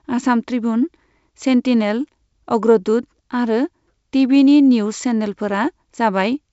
Assam Tribune, Sentinel, Agradoot आरो TV news सेनेलफोरा जाबाय